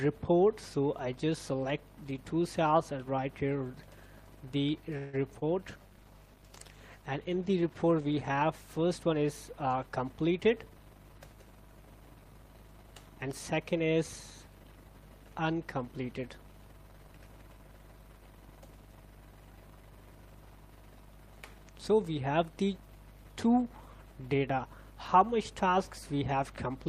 report so I just select the two cells and write here the report and in the report we have first one is uh, completed and second is uncompleted so we have the two data how much tasks we have